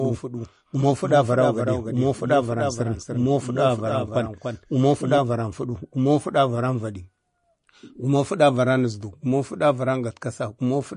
fudu, gumo fudu avəran gade, gumo fudu avəran səran, gumo fudu avəran kwan, gumo fudu avaran fudu, gumo fudu avaran vadi, gumo fudu. Avəran ezdu. gumo fudu avaro gatkasa, gumo fudu